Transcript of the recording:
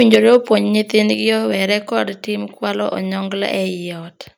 owinjore opuonj nyithindgi owere kod tim kwalo onyongla ei ot.